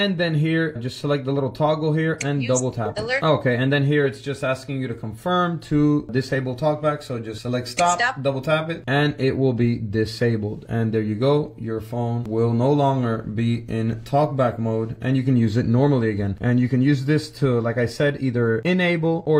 And then here, just select the little toggle here and Use double tap. Okay, and then here it's just asking you to confirm to disable talkback. So just select stop, stop, double tap it, and it will be disabled. And there you go. Your phone will no longer be in talkback mode and you can use it normally again. And you can use this to, like I said, either enable or